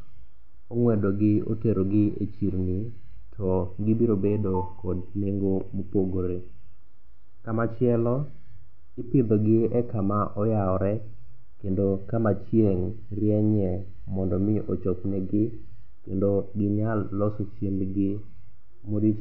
ong'wedogi oterogi e chirni, to gibiro bedo kod nengo mopogore. Kamachielo, ipidhogi e kama oyawore kendo kama chieng' rienye mondo omi ochop negi, kendo ginyal loso chiembgi modiochieng'